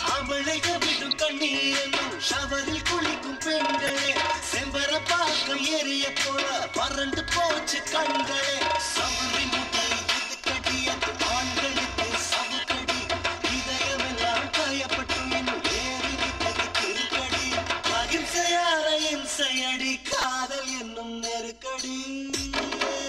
அவளை விடும் கண்ணீர் என்னும் ஷவரில் பார்க்க ஏறிய போல பறந்து போச்சு கண்களே சபரிமலை